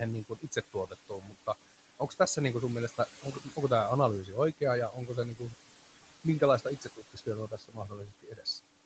niin kuin, itse tuotettuun, mutta onko tässä niin kuin sun mielestä, onko, onko tämä analyysi oikea ja onko se niin kuin, minkälaista itsetutkiskelua tässä mahdollisesti edessä?